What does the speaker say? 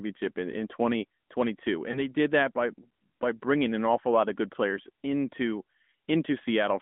championship in, in 2022, and they did that by by bringing an awful lot of good players into into Seattle